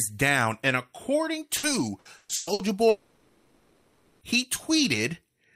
down. And according to Soulja Boy he tweeted,